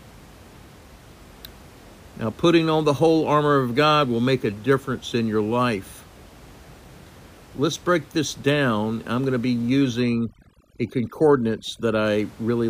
Now, putting on the whole armor of God will make a difference in your life. Let's break this down. I'm going to be using a concordance that I really